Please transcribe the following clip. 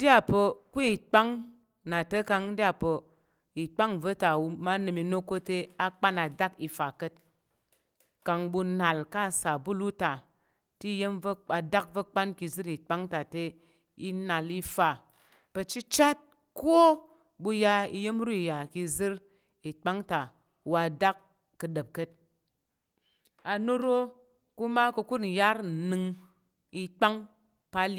ɗiya pa̱ ko ipang na ta kang nda ya pa̱ i pa̱ va̱ ta te ma nəm i nok ko te, a ɓan adak ita, Ka̱t kang ɓu nal ka̱ sabulu ta te iya̱m va adok va̱ pa̱ ka̱ izər ipang ta te i na a fa ka̱ ɓu ya iya̱m ro iya ka̱ izər ipang to wa ada le pa̱ dəp ka̱t a noro kuma ka̱kul nyar ipang pa̱